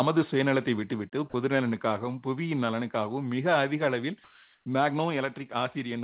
நமது சுயநலத்தை விட்டுவிட்டு பொது நலனுக்காகவும் புவியின் நலனுக்காகவும் மிக அதிக அளவில் மேக்னோ எலக்ட்ரிக் ஆசிரியர்